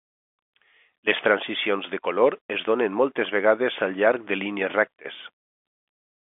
Les transicions de color es donen moltes vegades al llarg de línies rectes.